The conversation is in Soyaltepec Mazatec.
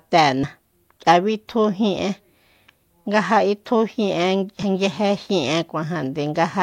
baté'na kia bitju jín'e nga ja itju jin'e nguije jin'e kuajande nga ja